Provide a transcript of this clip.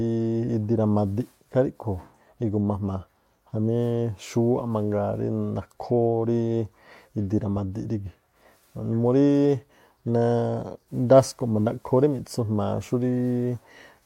idiramadiꞌ ikhaa ríꞌkhu̱ iguma jma̱a jamí xúwáꞌ mangaa rí nakhóó ríí idiramadiꞌ rígi̱, numuu ríí ndasko̱ꞌ ma̱ndaꞌkhoo rí mi̱tsu jma̱a xuríí